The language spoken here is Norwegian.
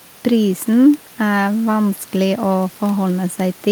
Prisen er vanskelig å forholde seg